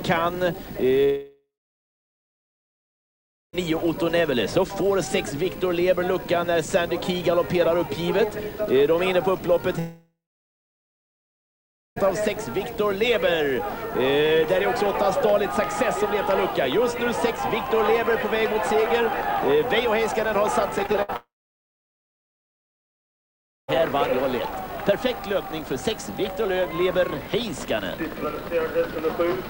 kan. Eh, 9 Otto Nevele. Så får 6 Victor Leber luckan när Sandy Key galopperar uppgivet. Eh, de är inne på upploppet. av 6 Victor Leber. Eh, Där är också 8 Stalit Success som letar lucka. Just nu 6 Victor Leber på väg mot seger. Eh, Veijo Heiskanen har satt sig till rätta, här vann jag lätt. Perfekt löpning för sex. Viktor Löfleber Heiskanen.